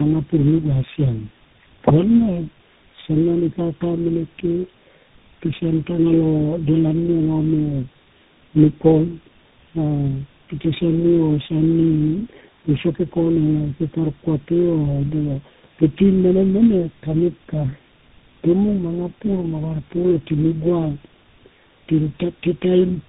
manga pur me gua. Puana son na ne kaka mene ke. Kesene ntanga lo del ani, anga ome kon ah tison ni soke kone anga ke karkua ke oh. ke tin mene mene kamepka tomung manga pur mo varpulo time gua ti ta in